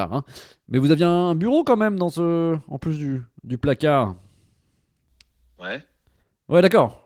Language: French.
part. Hein. Mais vous aviez un bureau quand même dans ce, en plus du, du placard. Ouais. Ouais, d'accord.